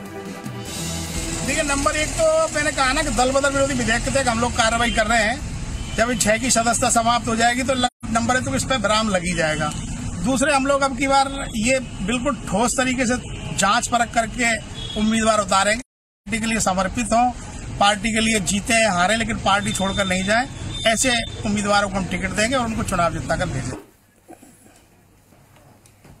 देखिए नंबर एक तो मैंने कहा ना कि दल बदल विरोधी विधेयक के तहत हम लोग कार्रवाई कर रहे हैं जब छह की सदस्यता समाप्त हो जाएगी तो नंबर एक तो इस पर विराम लगी जाएगा दूसरे हम लोग अब की बार ये बिल्कुल ठोस तरीके से जांच परख करके उम्मीदवार उतारेंगे पार्टी के लिए समर्पित हों पार्टी के लिए जीते हारे लेकिन पार्टी छोड़कर नहीं जाए ऐसे उम्मीदवारों को हम टिकट देंगे और उनको चुनाव जितना कर भेजेंगे